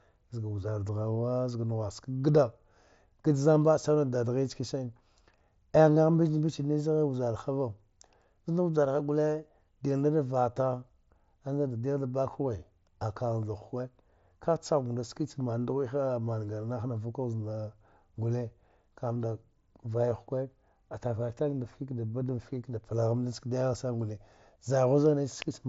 na zga vjara deghwa zaga nughwasa ka gda, gda zamba wude dada ghine nickena ngha mbiei mbieine va zagha vjarava, nda vjara gwal dile nda da vata zda dile da baka hwe, kla ka hukwe ka cha tsava nda sikini man ga dughwede, mnaga lagha gwal ka nda vay hukwe, tagre tab nda fki ka ba gla hukwci da fki, ka nde pladile neka pla dahila shine gwal zidu-zidu a ski tle